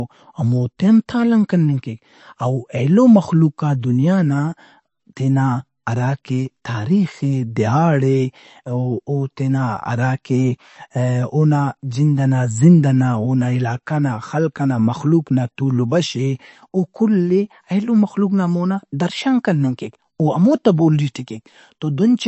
اوہموتِم تالان کننگ کیک اوایلومخلوق آ دنیا نا تینا ہراکہ تاریخ اے، دیہاڑ اے او تینا ہراکہ اونا جند ئنا، زند ئنا، اونا علاقہ نا خلق ئنا مخلوق نا تول و بش اے اوکل ئے ایلو مخلوق نا مونا درشان کننگ کیک، او ہموتا بولی ٹے کیک۔ تو دہن